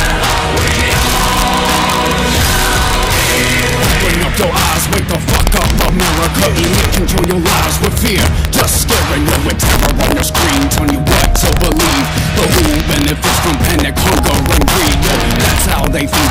Wake the fuck up, America. Elite control your lives with fear. Just scaring you with terror on your screen. Telling you what to believe. But who benefits from panic, hunger, and greed? Yo, that's how they feed